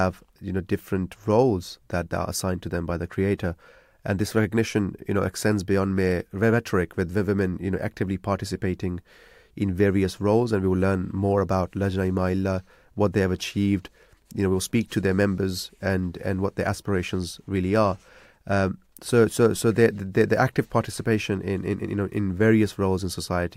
have you know different roles that are assigned to them by the Creator. And this recognition, you know, extends beyond mere rhetoric, with women, you know, actively participating in various roles, and we will learn more about Lajna Imaillah, what they have achieved. You know, we'll speak to their members and and what their aspirations really are. Um, so, so, so the, the, the active participation in, in, in, you know in various roles in society,